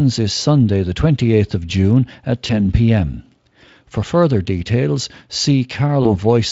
is Sunday, the 28th of June at 10 pm. For further details, see Carlow Voice's